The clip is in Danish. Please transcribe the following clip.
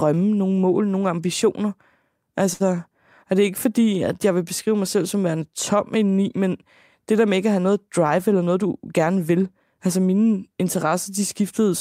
drømme, nogen mål, nogen ambitioner. Altså, er det ikke fordi, at jeg vil beskrive mig selv som værende tom indeni, men det der med ikke at have noget drive eller noget, du gerne vil, altså mine interesser, de skiftede,